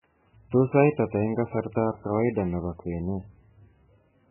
Tos sait ata eng kasartab kawaida nebo kwenet